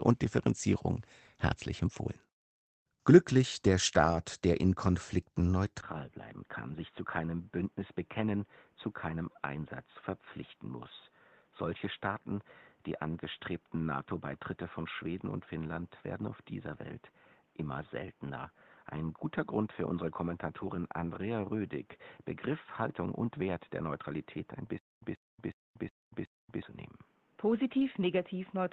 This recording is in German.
und Differenzierung herzlich empfohlen. Glücklich der Staat, der in Konflikten neutral bleiben kann, sich zu keinem Bündnis bekennen, zu keinem Einsatz verpflichten muss. Solche Staaten, die angestrebten NATO-Beitritte von Schweden und Finnland, werden auf dieser Welt immer seltener. Ein guter Grund für unsere Kommentatorin Andrea Rödig, Begriff, Haltung und Wert der Neutralität ein zu nehmen. Positiv, negativ, neutral.